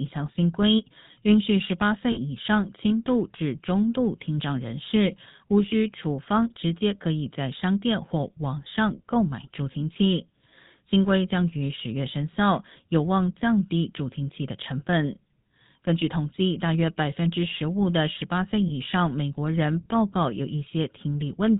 一项新规，允许十八岁以上轻度至中度听障人士无需处方，直接可以在商店或网上购买助听器。新规将于十月生效，有望降低助听器的成本。根据统计，大约百分之十五的十八岁以上美国人报告有一些听力问